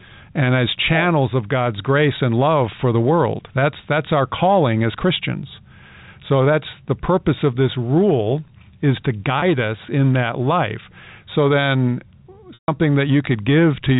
and as channels of God's grace and love for the world. That's that's our calling as Christians. So that's the purpose of this rule is to guide us in that life. So then something that you could give to